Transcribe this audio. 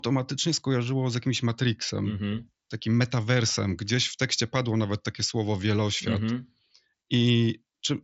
automatycznie skojarzyło z jakimś Matrixem, mhm. takim metaversem. Gdzieś w tekście padło nawet takie słowo wieloświat. Mhm. I czy